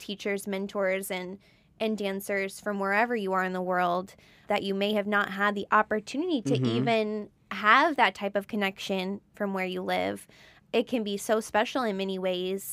teachers, mentors, and and dancers from wherever you are in the world that you may have not had the opportunity to mm-hmm. even have that type of connection from where you live. It can be so special in many ways